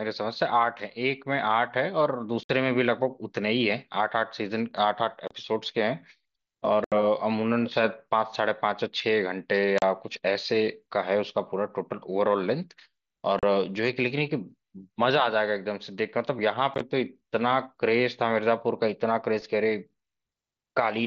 मेरे समझ से आठ है एक में आठ है और दूसरे में भी लगभग उतने ही है आठ आठ सीजन आठ आठ एपिसोड्स के हैं और अ, अमूमन शायद पाँच साढ़े पाँच या छः घंटे या कुछ ऐसे का है उसका पूरा टोटल ओवरऑल लेंथ और अ, जो है कि लेकिन ये कि मजा आ जाएगा एकदम से देख कर मतलब यहाँ पे तो इतना क्रेज था मिर्जापुर का इतना क्रेज कह रहे कालीन